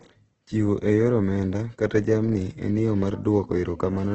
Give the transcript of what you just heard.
Chiwo e yor omenda kata jamni en yo mar duoko erokamano